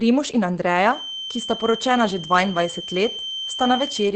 Primož in Andreja, ki sta poročena že dvaindvajset let, sta na večerji